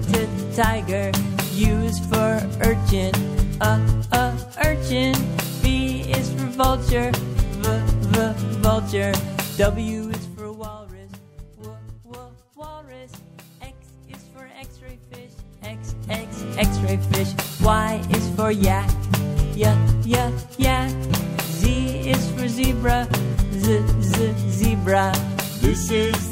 t, tiger. U is for urchin, uh, uh, urchin. V is for vulture, v, v, vulture. W is for walrus, w, w, walrus. X is for x-ray fish, x, x, x-ray fish. Y is for yak, y, y, yak. Z is for zebra, z, z, zebra. This is